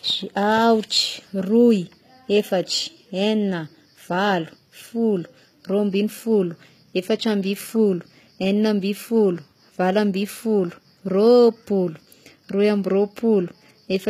ze- aotra, roy, efatry, egnina, valo, folo, rombin'ny folo, efatra amby folo, egnina amby folo, volo amby folo, rôpolo, rôy amby rôpolo,